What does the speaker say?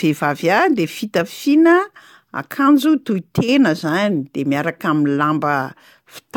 maha-vehivavy ahy de fitafiana akanjo tohitena zany de miaraka amin'ny lamba